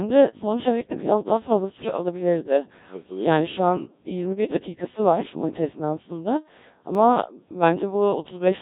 bence son çeyrekte biraz daha fazla süre alabilirdi. Katılıyorum. Yani şu an 21 dakikası var maç esnasında ama bence bu 35'leri